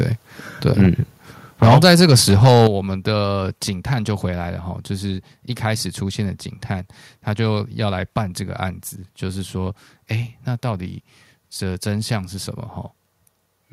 对。对，嗯，然后在这个时候，我们的警探就回来了哈，就是一开始出现的警探，他就要来办这个案子，就是说，哎，那到底这真相是什么？哈，